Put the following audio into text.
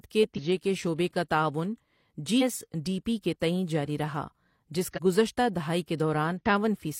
کے درجے کے شعبے کا تعاون جی ایس ڈی پی کے تئیں جاری رہا جس گذشتہ دہائی کے دوران اٹہاون